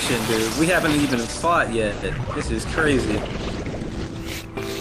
dude. We haven't even fought yet. This is crazy.